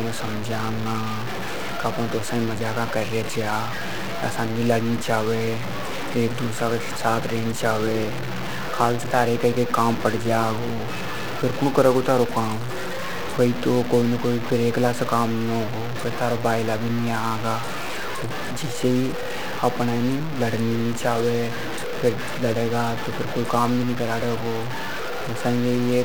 उणे समझांगा। अपण तो असा ही मजाक कर्र्या छा। असा नी लड़नी चावे । एक दूसरा के साथ रेणी छावे। काल से थारे ही कई काम पड़ जागो तो कुण करेगो थारो काम। एकला से काम नी होगों। थारे भायला भी नी आगा। जिसे लड़नी नी छावे। लड़ेगा तो कोई काम भी नी करागो।